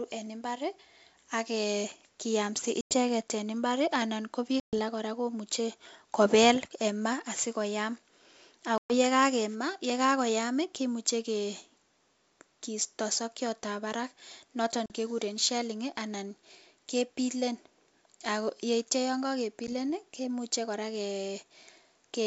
en imbaar iih agee giamsi icheget en imbaar anan goo biik alak komuche kobeel en maah asigoyaam agoyegagoyaam iih kimuche gee kiistosokyoot ab barak naton gegureen shelling anan kepilen yeityo yon kogebilen iih kimuche koraa gee